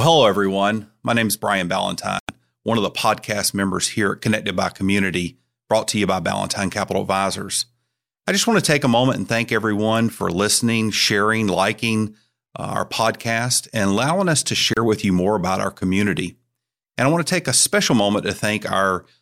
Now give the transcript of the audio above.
hello, everyone. My name is Brian Ballantyne, one of the podcast members here at Connected by Community, brought to you by Ballantyne Capital Advisors. I just want to take a moment and thank everyone for listening, sharing, liking uh, our podcast, and allowing us to share with you more about our community. And I want to take a special moment to thank our